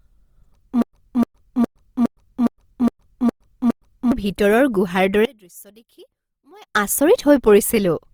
ভিতৰৰ গুহাৰ দৰে দৃশ্য দেখি মই আচৰিত হৈ পৰিছিলো।